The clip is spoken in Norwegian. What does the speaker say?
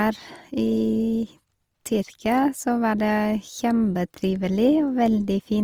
i Tyrkia, så var det kjempetrivelig og veldig fin